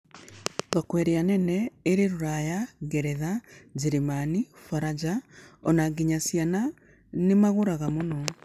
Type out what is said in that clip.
Thoko ĩria nene ĩrĩ Rũraya, Ngeretha, Njĩrĩmani, Baranja ona nginya Caina nĩ magũraga mũno